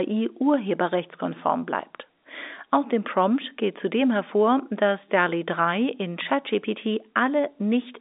KI urheberrechtskonform bleibt. Aus dem Prompt geht zudem hervor, dass DALI 3 in ChatGPT alle